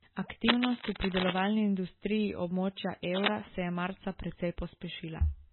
Aktivnost v predelovalni industriji območja evra se je marca precej pospešila.